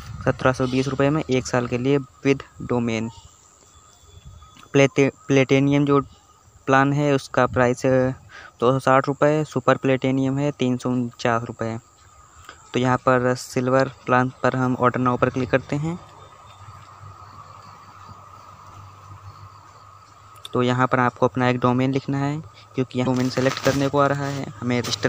सत्रह सौ बीस रुपये में एक साल के लिए विद डोमेन प्लेटे प्लेटेनियम जो प्लान है उसका प्राइस दो सौ साठ रुपये सुपर प्लेटेनियम है तीन सौ उनचास रुपये तो यहाँ पर सिल्वर प्लान पर हम ऑर्डर नाउ पर क्लिक करते हैं तो यहाँ पर आपको अपना एक डोमेन लिखना है क्योंकि डोमेन सेलेक्ट करने को आ रहा है हमें रजिस्टर